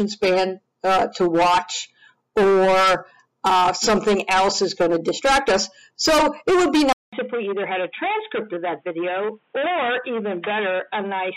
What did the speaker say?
span uh, to watch or uh, something else is going to distract us. So it would be nice if we either had a transcript of that video or even better, a nice